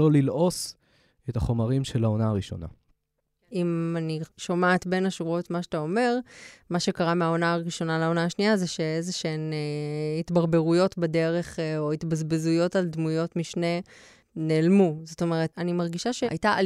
לא ללעוס את החומרים של העונה הראשונה. אם אני שומעת בין השורות מה שאתה אומר, מה שקרה מהעונה הראשונה לעונה השנייה זה שאיזה שהן אה, התברברויות בדרך אה, או התבזבזויות על דמויות משנה נעלמו. זאת אומרת, אני מרגישה שהייתה